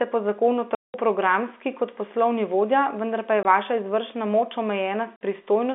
po zakonu programski kot poslovni vodja, vendar pa je vaša izvršna moč omejena s pristojnostmi